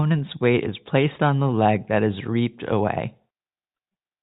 opponent's weight is placed on the leg that is reaped away.